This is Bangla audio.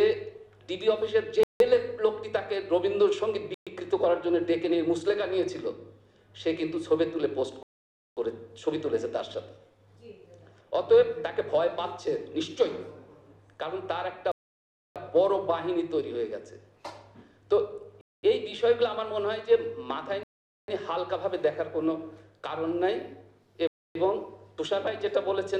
ডিবি অফিসের জেলে লোকটি তাকে রবীন্দ্রসঙ্গীত বিকৃত করার জন্য ডেকে নিয়ে মুসলেকা নিয়েছিল সে কিন্তু ছবি তুলে পোস্ট করে ছবি তুলেছে তার সাথে অতএব তাকে ভয় পাচ্ছে নিশ্চয়ই কারণ তার একটা বড় বাহিনী তৈরি হয়ে গেছে তো এই বিষয়গুলো আমার মনে হয় যে মাথায় নিয়ে হালকাভাবে দেখার কোনো কারণ নাই এবং তুষার ভাই যেটা বলেছেন